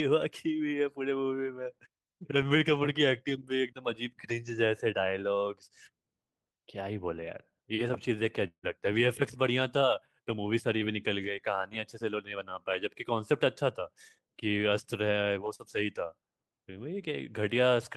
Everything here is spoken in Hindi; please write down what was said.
शिवा की हुई है पूरे मूवी में रणबीर कपूर की एक्टिंग भी एकदम अजीब क्रिंज जैसे डायलॉग क्या ही बोले यार ये सब चीज देख के लगता है वीएफएक्स बढ़िया था तो मूवी सारी भी निकल गई कहानी अच्छे से लोग नहीं बना पाए जबकि कॉन्सेप्ट अच्छा था कि अस्त्र है वो सब सही था फिर वही कि घटिया